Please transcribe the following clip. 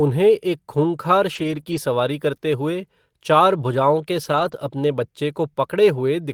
उनहें एक खूंखार शेर की सवारी करते हुए, चार भुजाओं के साथ अपने बच्चे को पकड़े हुए